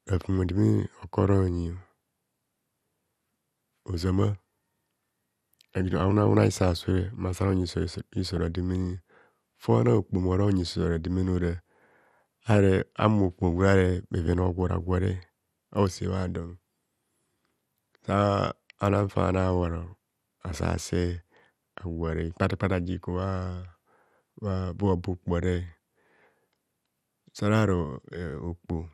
ro fem odemene okoronyi osama awo- ne awoone hiso asu mara a’onyi iso rademene fona okpo mmoronyi iso rademene ora are a humor okpo gwere areb bheven a'ogwo ragwore a'ose bha don sa nan fa na abhoro aru asa se awone ikpatakpata ji ku bhaa obukpor sara ro e okpo